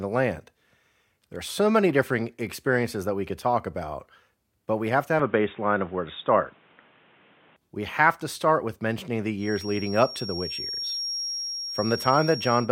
the land. There are so many different experiences that we could talk about, but we have to have a baseline of where to start. We have to start with mentioning the years leading up to the witch years. From the time that John